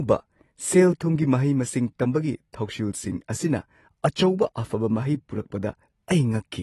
ꯁꯦꯜ-ꯊꯨꯝꯒꯤ ꯃꯍꯩ-ꯃꯁꯤꯡ ꯇꯝꯕꯒꯤ ꯊꯧꯁꯤꯜꯁꯤꯡ ꯑꯁꯤꯅ ꯑꯆꯧꯕ ꯑꯐꯕ ꯃꯍꯩ ꯄꯨꯔꯛꯄꯗ ꯑꯩ ꯉꯛꯈꯤ